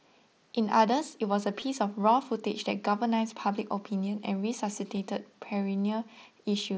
in others it was a piece of raw footage that galvanised public opinion and resuscitated perennial issues